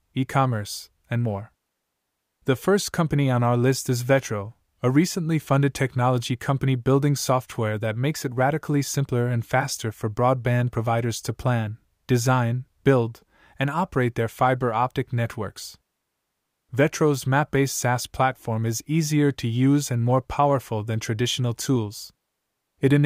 e commerce, and more. The first company on our list is Vetro, a recently funded technology company building software that makes it radically simpler and faster for broadband providers to plan, design, build, and operate their fiber optic networks. Vetro's map based SaaS platform is easier to use and more powerful than traditional tools, it